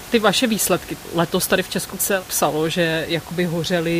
ty vaše výsledky. Letos tady v Česku se psalo, že jakoby hořely